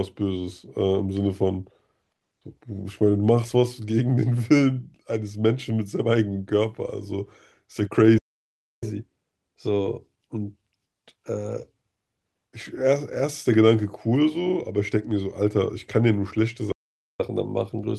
was Böses, äh, im Sinne von. Ich meine, du machst was gegen den Willen eines Menschen mit seinem eigenen Körper. Also ist ja crazy. So, und äh, ich, erst, erst ist der Gedanke cool so, aber ich denke mir so, Alter, ich kann ja nur schlechte Sachen dann machen, größtenteils.